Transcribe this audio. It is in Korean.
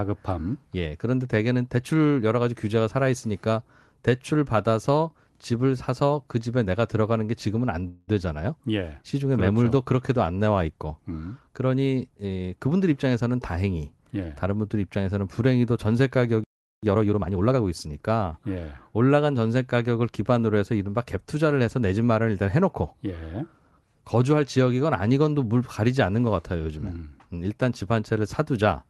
다급함. 예. 그런데 대개는 대출 여러 가지 규제가 살아 있으니까 대출 받아서 집을 사서 그 집에 내가 들어가는 게 지금은 안 되잖아요. 예. 시중에 그렇죠. 매물도 그렇게도 안 나와 있고. 음. 그러니 예, 그분들 입장에서는 다행히 예. 다른 분들 입장에서는 불행히도 전세 가격이 여러 이유로 많이 올라가고 있으니까 예. 올라간 전세 가격을 기반으로 해서 이른바 갭 투자를 해서 내 집 마련을 일단 해놓고 예. 거주할 지역이건 아니건도 물 가리지 않는 것 같아요 요즘엔 음. 음 일단 집 한 채를 사두자.